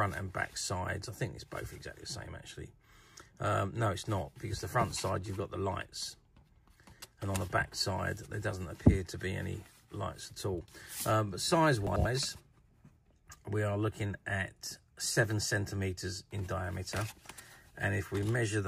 and back sides. I think it's both exactly the same, actually. Um, no, it's not, because the front side, you've got the lights. And on the back side, there doesn't appear to be any lights at all. Um, but size-wise, we are looking at seven centimeters in diameter. And if we measure the